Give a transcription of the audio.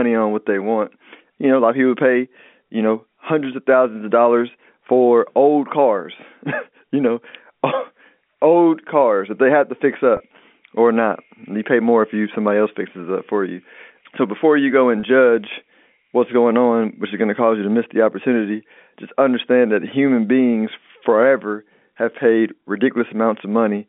money on what they want. You know, a lot of people pay, you know, hundreds of thousands of dollars for old cars, you know, old cars that they had to fix up or not. You pay more if you somebody else fixes it up for you. So before you go and judge what's going on, which is going to cause you to miss the opportunity, just understand that human beings forever have paid ridiculous amounts of money